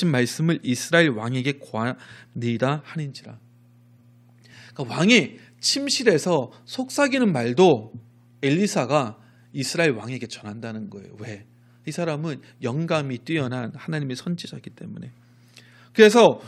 말씀을 이스라엘 왕에게 고하니다 하는지라. 그러니까 왕이 침실에서 속삭이는 말도 엘리사가 이스라엘 왕에게 전한다는 거예요. 왜? 이 사람은 영감이 뛰어난 하나님의 선지자이기 때문에. 그래서